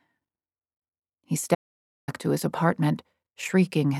He staggers back to his apartment, shrieking